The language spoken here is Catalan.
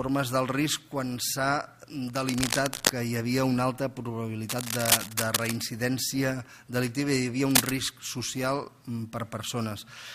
informes del risc quan s'ha delimitat que hi havia una alta probabilitat de, de reincidència delictiva i hi havia un risc social mm, per persones. persones